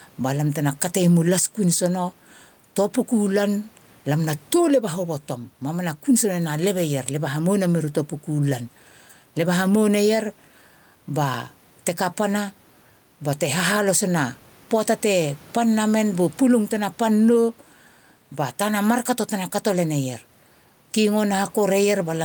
ba lamte na katoiemu las. kuin sono tua puku lan. lam na tou leba hobotom. mamana kuin sono na lebeier. leba hamouna meriu toa puku u lan. leba hamouneier ba te kapana. ba te hahalosona poata te pan namen bu pulung tena pan nou ba tana mar kato tena kato leneier,(kingo na koreier